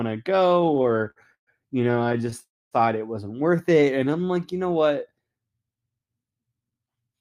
to go or you know, I just thought it wasn't worth it and I'm like, you know what?